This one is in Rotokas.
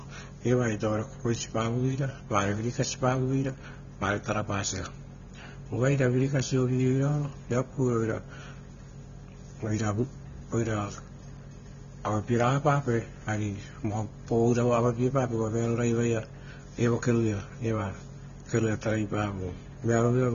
evaia ita oaia ora ko posivaviveira vare tarapasia uva eisa virikasi iri veapaara oira ruripiepape ari oira auepiepape vearo raivaia. Evo keruia eva oaia taraipavo. vearo